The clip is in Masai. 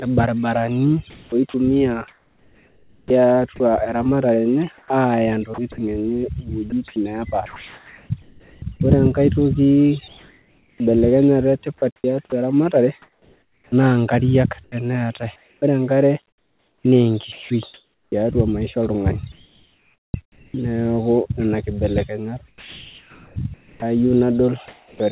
irbaribarani oitumia tiatua eramatare enye aaya intokiting enye iwuejitin nepaasha ore enkae toki kibelekenyata etipat tiatua eramatare naa nkariak teneetae ore enkare nenkishui tiatua enkishui oltung'ani neeku nena kibelekenyat ayieu nadol ishorita